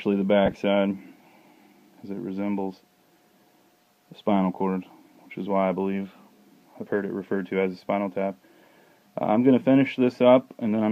the back side it resembles a spinal cord, which is why I believe I've heard it referred to as a spinal tap. Uh, I'm going to finish this up, and then I'm